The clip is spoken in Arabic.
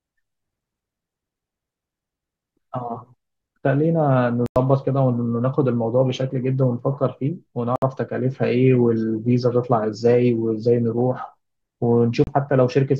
اه خلينا نظبط كده وناخد الموضوع بشكل جدا ونفكر فيه ونعرف تكاليفها ايه والفيزا تطلع ازاي وازاي نروح ونشوف حتى لو شركة